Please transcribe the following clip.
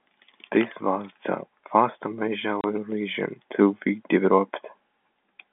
This was the first major oil region to be developed.